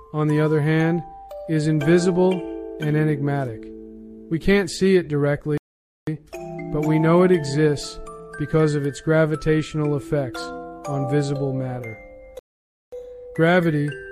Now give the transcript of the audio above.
on the other hand, is invisible and enigmatic. We can't see it directly, but we know it exists because of its gravitational effects on visible matter. Gravity